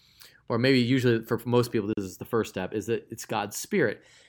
or maybe usually for most people this is the first step, is that it's God's spirit.